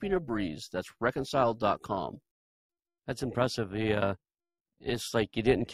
a breeze. That's reconciled.com. That's impressive. He, uh, it's like you didn't